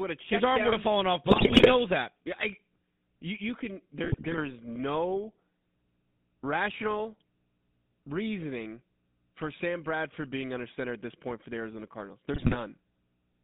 would have checked. His arm down. would have fallen off, Bo. He we know that. I, you you can there there is no rational reasoning for Sam Bradford being under center at this point for the Arizona Cardinals. There's none.